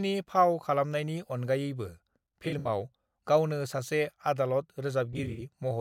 फाव खालामनायनि अनगायैबो, फिल्माव गावनो सासे आदालत रोजाबगिरि